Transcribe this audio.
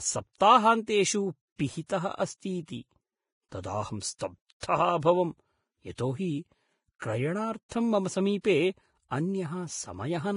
सप्ताहान्तेषु पिहितः अस्तीति, तदाहं स्तब्धः अभवं यतो हि क्रयणार्थं मम समीपे अन्यः समयः